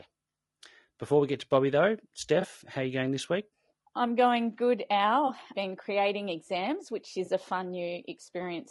Before we get to Bobby, though, Steph, how are you going this week? I'm going good, Al. been creating exams, which is a fun new experience